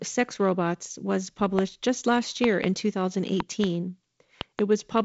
sex robots was published just last year in 2018. It was